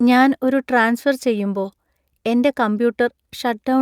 ഞാൻ ഒരു ട്രാൻസ്ഫർ ചെയ്യുമ്പോ എന്‍റെ കമ്പ്യൂട്ടർ ഷട്ട്ഡൗൺ